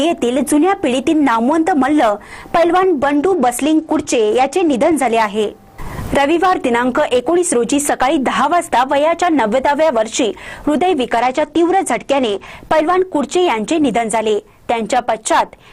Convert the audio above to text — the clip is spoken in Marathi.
येथील जुन्या पिढीतील नामवंत मल्ल पैलवान बंडू बसलिंग कुडचे याचे निधन झाले आहे रविवार दिनांक एकोणीस रोजी सकाळी दहा वाजता वयाच्या नव्वदाव्या वर्षी हृदय विकाराच्या तीव्र झटक्याने पैलवान कुर्चे यांचे निधन झाले त्यांच्या पश्चात